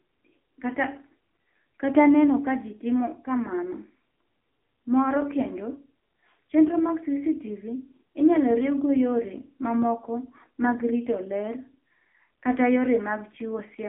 kata kata neno ka ji timo ka mano. Moro kendo, chenro mag cctv inyalo riw go yore ma moko mag rito ler kata yore mag chiwo siem